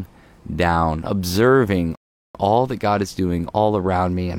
down, observing all that God is doing all around me. And